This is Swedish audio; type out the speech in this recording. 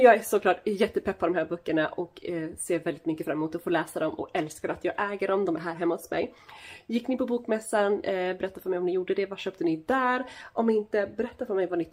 jag är såklart jättepepp på de här böckerna och eh, ser väldigt mycket fram emot att få läsa dem och älskar att jag äger dem. De är här hemma hos mig. Gick ni på bokmässan? Eh, berätta för mig om ni gjorde det. Vad köpte ni där? Om inte, berätta för mig vad ni